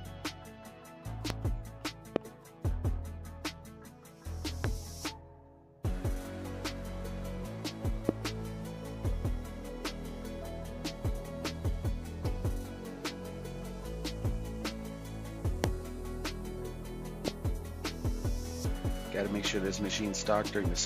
Got to make sure this machine's stocked during the